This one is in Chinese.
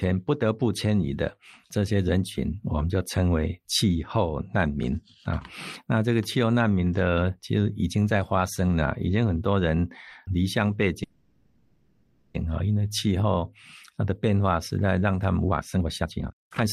迁不得不迁移的这些人群，我们就称为气候难民啊。那这个气候难民的其实已经在发生了，已经很多人离乡背井啊，因为气候它的变化实在让他们无法生活下去啊。但